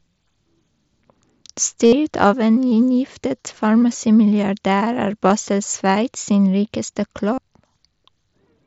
Styrt av en inngiftet farmasimilliardær er Basel Sveits sin rikeste klubb.